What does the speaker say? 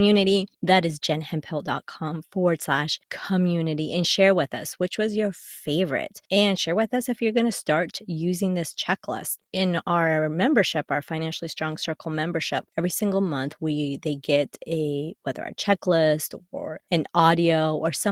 community. That is jenhemphill.com forward slash community and share with us which was your favorite. And share with us if you're going to start using this checklist. In our membership, our Financially Strong Circle membership, every single month we they get a whether a checklist or an audio or